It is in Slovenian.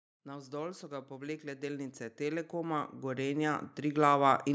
Navzdol so ga povlekle delnice Telekoma, Gorenja, Triglava